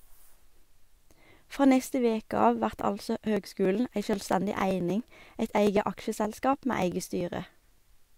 Frå neste veke av vert altså høgskulen ei sjølvstendig eining, eit eige aksjeselskap med eige styre.